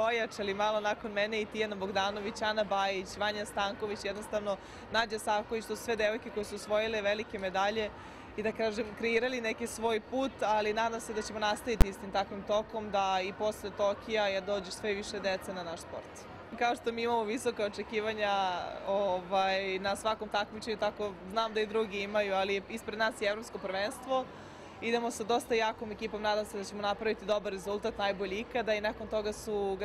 ojačali malo nakon mene i Tijana Bogdanović, Ana Bajić, Vanja Stanković, jednostavno Nadja Savković, to su sve devojke koje su osvojile velike medalje i da kažem kreirali neki svoj put, ali nadam se da ćemo nastaviti istim takvim tokom da i posle Tokija ja dođe sve više dece na naš sport. Kao što mi imamo visoka očekivanja ovaj, na svakom takmičenju, tako znam da i drugi imaju, ali ispred nas je evropsko prvenstvo, idemo sa dosta jakom ekipom, nadam se da ćemo napraviti dobar rezultat, najbolji ikada i nakon toga su